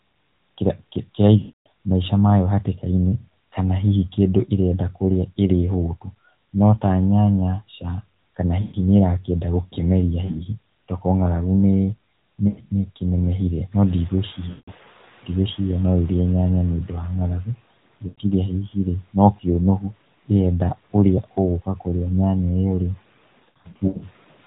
kĩraiga maica mayo hatĩka-inĩ , kana hihi kĩndũ ĩrenda kũrĩa ĩrĩ hũtu, no ta nyanya ca, kana hihi nĩ ĩrakĩenda gũkĩmeria hihi, to korwo ng'aragu nĩ ĩkĩnenehire, no ndigwĩciria , ndigwĩciria no ĩrĩe nyanya nĩ ũndũ wa ng'aragu, ngwĩciria hihi no kĩũnũhu ĩrenda ũrĩa ũgũka kũrĩa nyanya ĩyo rĩ akue,